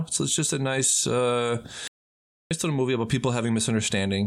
so it's just a nice, uh, nice little movie about people having misunderstanding.